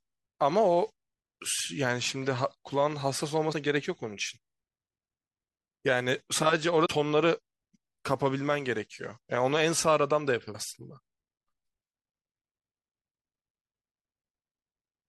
ama o s- yani şimdi ha- kulağın hassas olmasına gerek yok onun için. Yani sadece orada tonları kapabilmen gerekiyor. Yani onu en sağır adam da yapabilir aslında.